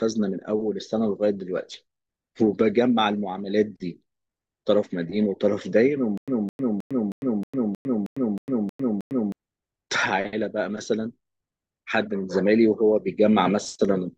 الخزنة من أول السنة لغاية دلوقتي وبجمع المعاملات دي طرف مدين وطرف داين والمفروض تعالى بقى مثلا حد من زمايلي وهو بيجمع مثلا